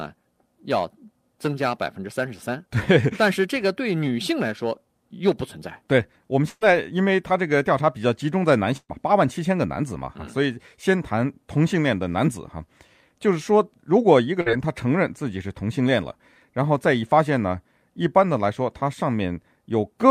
呢，要增加百分之三十三。对，但是这个对女性来说又不存在。对我们现在，因为他这个调查比较集中在男性嘛，八万七千个男子嘛，所以先谈同性恋的男子哈，就是说，如果一个人他承认自己是同性恋了。然后再一发现呢，一般的来说，他上面有哥